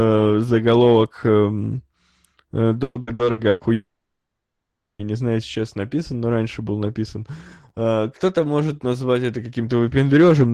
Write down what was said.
э, заголовок эм, э, «Долго-дорого охуенно», не знаю, сейчас написан, но раньше был написан, а, кто-то может назвать это каким-то выпендрежем,